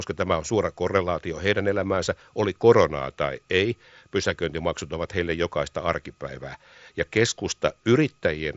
koska tämä on suora korrelaatio heidän elämäänsä, oli koronaa tai ei, pysäköintimaksut ovat heille jokaista arkipäivää. Ja keskusta yrittäjien